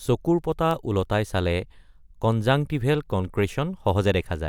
চকুৰ পতা উলটাই চালে কনজাংটিভেল কনক্ৰেচন সহজে দেখা